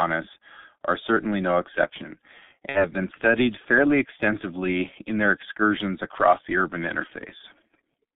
are certainly no exception and been studied fairly extensively in their excursions across the urban interface.